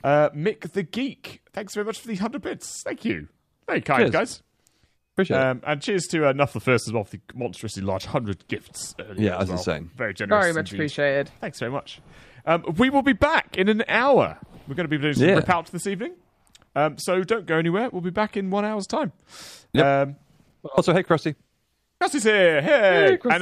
uh, Mick the Geek, thanks very much for the 100 bits. Thank you. Very kind, cheers. guys. Appreciate um, it. And cheers to uh, Nuff the First as well for the monstrously large 100 gifts. Yeah, as well. insane. Very generous. Very much indeed. appreciated. Thanks very much. Um, we will be back in an hour. We're going to be doing some yeah. Ripout this evening. Um, so don't go anywhere. We'll be back in one hour's time. Yep. Um, also, hey, Krusty. Krusty's here. Hey, hey and